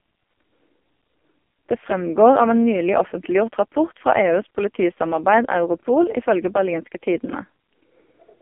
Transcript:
Det fremgår av en nylig offentliggjort rapport fra EUs politisamarbeid Europol, ifølge Berlingske Tidende.